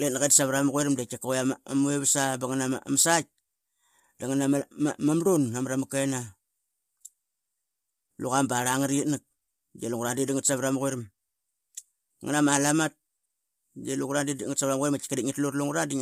savra ma quiram, ia uivas bangana ma saitk dangana ma marlun nomara ma ken luqa ma barl a ngaratkinak ngana malamat lungura savara ma quiram ba katkika di ngi tlu rulungura dingia